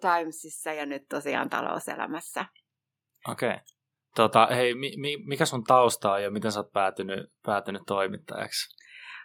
Timesissa ja nyt tosiaan Talouselämässä. Okei. Okay. Tota, hei, mi, mi, mikä sun tausta on ja miten sä oot päätynyt, päätynyt toimittajaksi?